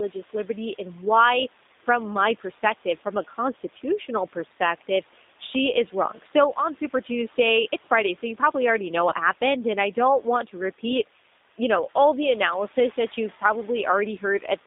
religious liberty and why, from my perspective, from a constitutional perspective, she is wrong. So on Super Tuesday, it's Friday, so you probably already know what happened, and I don't want to repeat you know, all the analysis that you've probably already heard at